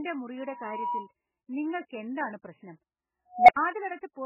മുറിയുടെ കാര്യത്തിൽ നിങ്ങൾക്ക് എന്താണ് പ്രശ്നം? വാതിൽ അടച്ച്